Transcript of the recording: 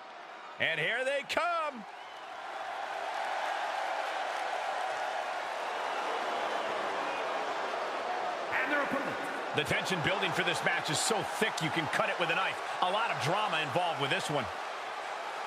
And here they come. And their opponent. The tension building for this match is so thick you can cut it with a knife. A lot of drama involved with this one.